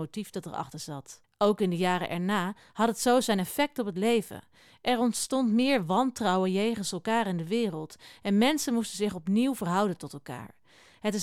motief dat erachter zat. Ook in de jaren erna had het zo zijn effect op het leven. Er ontstond meer wantrouwen jegens elkaar in de wereld en mensen moesten zich opnieuw verhouden tot elkaar. Het is